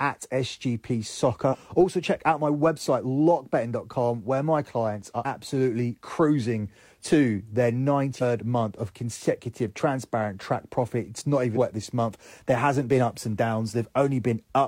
at SGP Soccer. Also, check out my website, lockbetting.com, where my clients are absolutely cruising to their 93rd month of consecutive transparent track profit. It's not even sweat this month. There hasn't been ups and downs, they've only been